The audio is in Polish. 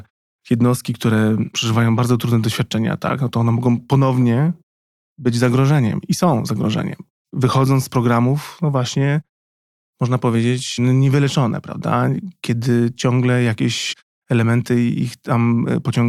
jednostki, które przeżywają bardzo trudne doświadczenia, tak? no to one mogą ponownie być zagrożeniem i są zagrożeniem. Wychodząc z programów, no właśnie, można powiedzieć, niewyleczone, prawda? Kiedy ciągle jakieś elementy ich tam e,